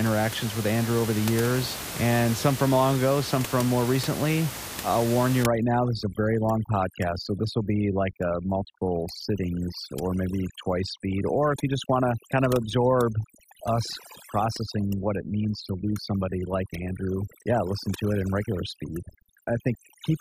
interactions with Andrew over the years, and some from long ago, some from more recently. I'll warn you right now, this is a very long podcast. So, this will be like a uh, multiple sittings or maybe twice speed. Or if you just want to kind of absorb us processing what it means to lose somebody like Andrew, yeah, listen to it in regular speed. I think keeping